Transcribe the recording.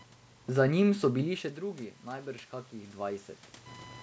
Za njim so bili še drugi, najbrž kakih dvajset.